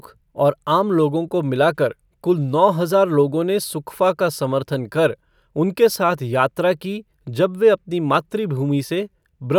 और आम लोगों को मिला कर कुल नौ हज़ार लोगों ने सुकफा का समर्थन कर, उनके साथ यात्रा की जब वे अपने मातृभूमि से